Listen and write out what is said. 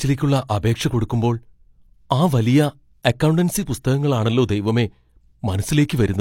കോളേജിലേക്കുള്ള അപേക്ഷ കൊടുക്കുമ്പോൾ ആ വലിയ അക്കൗണ്ടൻസി പുസ്തകങ്ങളാണല്ലോ ദൈവമേ മനസ്സിലേക്ക് വരുന്നത്.